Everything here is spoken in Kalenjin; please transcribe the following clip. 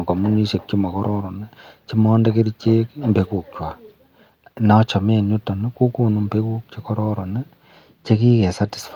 kombunishek chemokoron chemonde kerichek mbekukwak, nochomen yuton kokonu mbekuk chekororon chekike sastisfaen